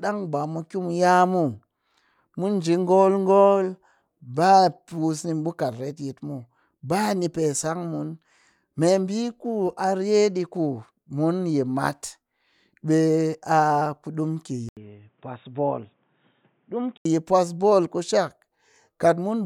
ɗang ba mu ki ya muw, mu nji ngol ngol ba pus nimu kat reyit mu, ba ni pe sang mun meɓii ku a rye ɗi ku mun yi mat ɓe a ku ɗimu ki puas ball ɗimu ki puas ball ɗe kushak kat mun